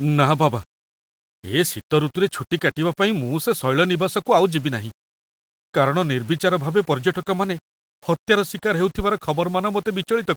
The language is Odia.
ନା ବାବା, ଏ ଶୀତ ଋତୁରେ ଛୁଟି କାଟିବା ପାଇଁ ମୁଁ ସେ ଶୈଳନିବାସକୁ ଆଉ ଯିବି ନାହିଁ, କାରଣ ନିର୍ବିଚାର ଭାବେ ପର୍ଯ୍ୟଟକମାନେ ହତ୍ୟାର ଶିକାର ହେଉଥିବାର ଖବରମାନ ମୋତେ ବିଚଳିତ